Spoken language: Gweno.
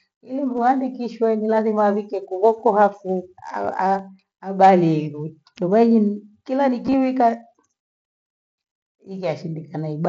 hii mugwandikishwe giazime avike kubuku hafu auhaaa audalihu kipajini kila nikivika hizi ashindikana